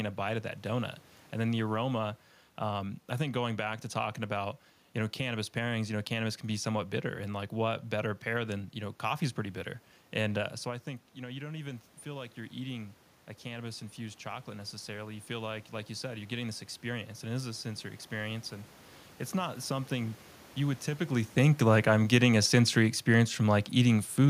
a bite of that donut, and then the aroma. Um, I think going back to talking about you know cannabis pairings, you know cannabis can be somewhat bitter, and like what better pair than you know coffee's pretty bitter, and uh, so I think you know you don't even feel like you're eating a cannabis infused chocolate necessarily. You feel like like you said you're getting this experience, and it is a sensory experience, and it's not something you would typically think like I'm getting a sensory experience from like eating food,